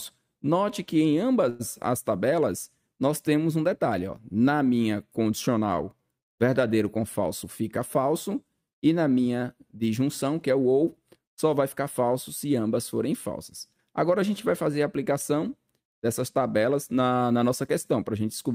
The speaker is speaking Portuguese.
Note que em ambas as tabelas nós temos um detalhe. Ó. Na minha condicional verdadeiro com falso fica falso, e na minha disjunção, que é o ou, só vai ficar falso se ambas forem falsas. Agora a gente vai fazer a aplicação dessas tabelas na, na nossa questão, para a gente descobrir